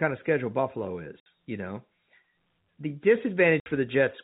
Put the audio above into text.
kind of schedule Buffalo is. You know, the disadvantage for the Jets